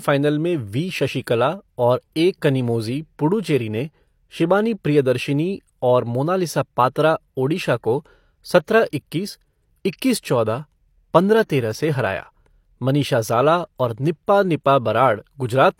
semifinal में we Sasikala और ए कनिमोझी, पुडुचेरी ने शिबानी प्रियदर्शिनी और मोनालिसा पात्रा, ओडिशा को सत्रह इक्कीस, इक्कीस चौदह, पंद्रह तेरह से हराया, मनीषा ज़ाला और निप्पा निपा बराड, गुजरात